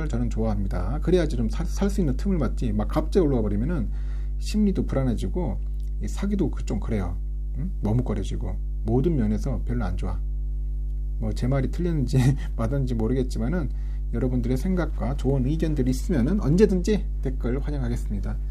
저는 좋아합니다. 그래야지 좀 살 수 있는 틈을 맞지. 막 갑자기 올라와 버리면은 심리도 불안해지고 사기도 그 좀 그래요. 응? 머뭇거려지고 모든 면에서 별로 안 좋아. 뭐 제 말이 틀렸는지 맞았는지 모르겠지만은 여러분들의 생각과 좋은 의견들이 있으면은 언제든지 댓글 환영하겠습니다.